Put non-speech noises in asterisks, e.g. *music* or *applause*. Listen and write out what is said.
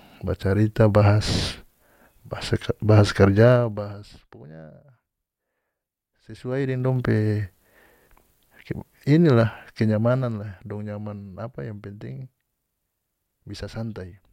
bacarita bahas *noise* bahasa karja bahas pokonya sesuai deng dong pe *hesitation* inilah kenyamanan lah dong nyaman apa yang penting bisa santai.